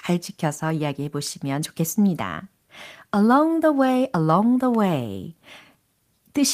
잘 지켜서 이야기해 보시면 좋겠습니다. along the way, along the way. 뜻이